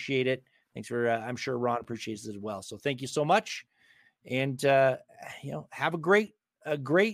appreciate it. Thanks for, uh, I'm sure Ron appreciates it as well. So thank you so much. And, uh, you know, have a great, a great